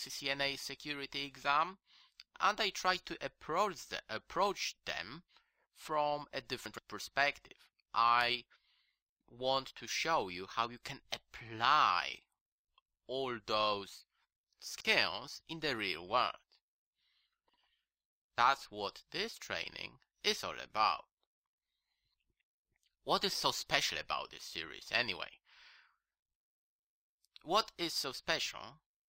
CCNA security exam and I tried to approach, the, approach them from a different perspective. I want to show you how you can apply all those skills in the real world. That's what this training is all about. What is so special about this series anyway? What is so special?